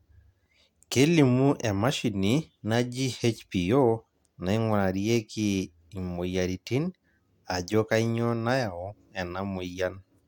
Kelimu emashini naji HPO naingurarieki imoyiaritin ajo kainyioo nayau enamoyian.